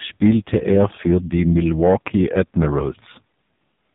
spielte er für die Milwaukee Admirals.